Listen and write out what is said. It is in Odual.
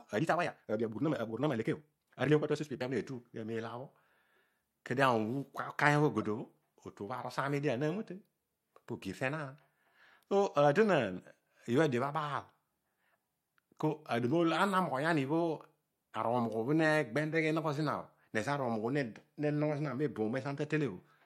adigh ta usire abe aboghorona ma aleke bho arele asi te sio po bho ibebho nedugh pa amel abho. kedio ami uru ukaayogh ogodo bho aar lo osaam edian naa mute. po ogir tenaan. Aadon aan. bha adiobho abaal. po ana moghoyan ibho arumugh neghe ne nogho zina bho mezo ana ta tele.